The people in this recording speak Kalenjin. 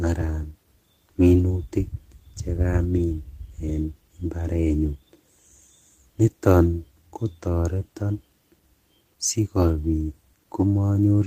maran minutik chekamin en imbarenyun, niton kotoreton sikobit komonyorjigee